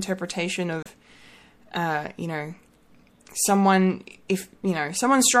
interpretation of, uh, you know, someone if you know someone